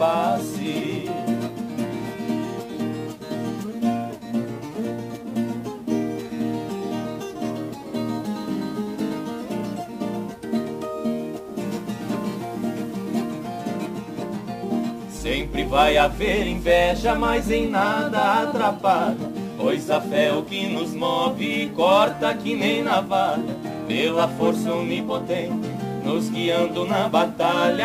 Campasse Sempre vai haver inveja, mas em nada atrapalha. Pois a fé é o que nos move e corta que nem navalha. Pela força onipotente, nos guiando na batalha